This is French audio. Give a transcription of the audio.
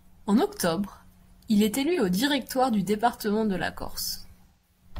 En octobre, il est élu au Directoire du département de la Corse.